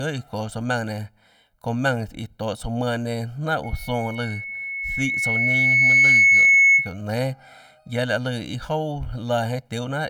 guiohà iã çoå tsouã maùnã nenã maùnã iã tohå tsouã manã nenã jnánhà guã zoã lùã zíhã tsouã ninâ mønâ lùã guióhå guióå nénâ guiaâ ahê lùã iâ jouà laã jeinhâ tiuhâ jnanhà